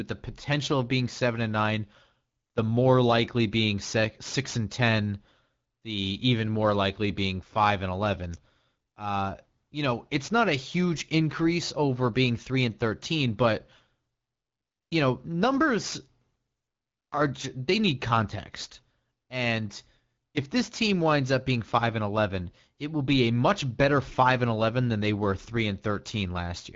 with the potential of being seven and nine, the more likely being six, six and ten the even more likely being 5 and 11. Uh, you know, it's not a huge increase over being 3 and 13, but you know, numbers are they need context. And if this team winds up being 5 and 11, it will be a much better 5 and 11 than they were 3 and 13 last